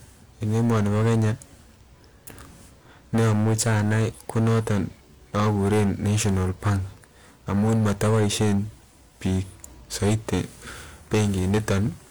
en emoni bo Kenya ne omuche anai ko moton ne omuche okure national Bank amun motoboishen bik soiti benkit niton